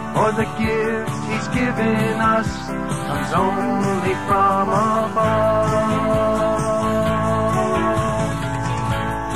For the gift He's given us comes only from above.